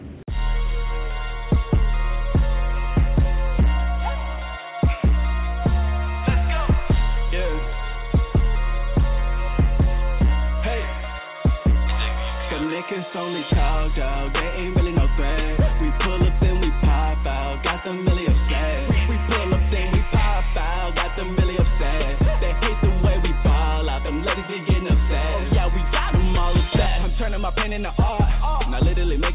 Niggas only talk, dog. They ain't really no painting the art. now literally making